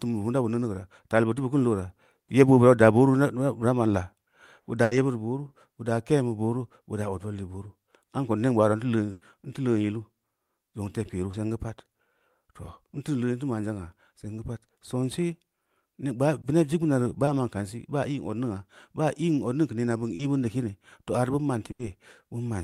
tum beu geu n do neugeud neuona tal bureu bu kin lora, yebba bira daa bonu reu bura ma’n la, budaa yebbireu booni, bu daa keem mi boora, bu daa odual bai booru, amko n neng gbaaraa n teu leun yilu, zong tebkee nu seng geu pad, too n teu lern n teu man zangna seng geu pad sensel veneb suig bina reu ba ma’n kansi baa ī’n odningna, baa ī’n odningn keu neena bin ī’ binneu kin, too areu inin ma’n teu beu, bin ma’n